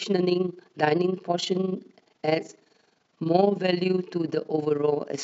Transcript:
conditioning dining portion adds more value to the overall